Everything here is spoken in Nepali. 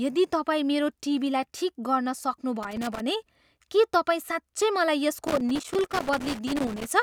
यदि तपाईँ मेरो टिभीलाई ठिक गर्न सक्नुभएन भने के तपाईँ साँच्चै मलाई यसको निःशुल्क बदली दिनु हुनेछ?